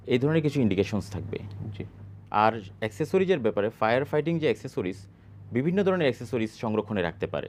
এই ধরনের কিছু ইন্ডিকেশনস থাকবে জি আর অ্যাক্সেসরিজের ব্যাপারে ফায়ার ফাইটিং যে অ্যাক্সেসরিজ বিভিন্ন ধরনের অ্যাক্সেসরিজ সংরক্ষণে রাখতে পারে